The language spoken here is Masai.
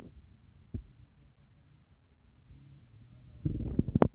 neme enduata olapa.